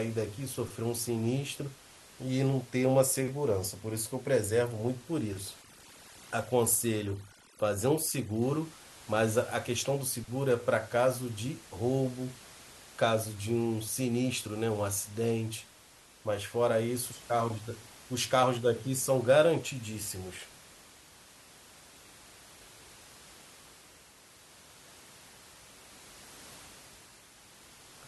daqui, sofrer um sinistro e não ter uma segurança. Por isso que eu preservo muito por isso aconselho fazer um seguro, mas a a questão do seguro é para caso de roubo, caso de um sinistro, né, um acidente. Mas fora isso, os carros, da- os carros daqui são garantidíssimos.